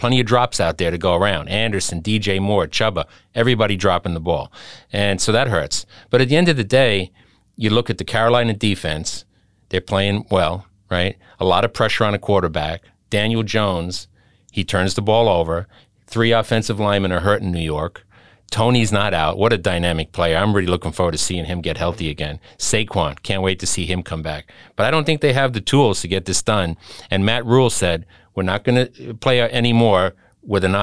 plenty of drops out there to go around. Anderson, DJ Moore, Chuba, everybody dropping the ball, and so that hurts. But at the end of the day, you look at the Carolina defense. They're playing well, right? A lot of pressure on a quarterback. Daniel Jones, he turns the ball over. Three offensive linemen are hurt in New York. Toney's not out. What a dynamic player. I'm really looking forward to seeing him get healthy again. Saquon, can't wait to see him come back. But I don't think they have the tools to get this done. And Matt Rhule said, we're not going to play anymore with an